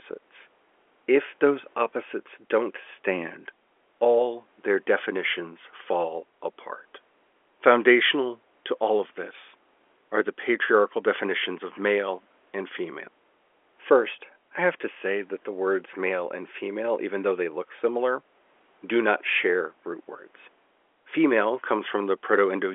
opposites. If those opposites don't stand, all their definitions fall apart. Foundational to all of this are the patriarchal definitions of male and female. First, I have to say that the words male and female, even though they look similar, do not share root words. Female comes from the Proto Indo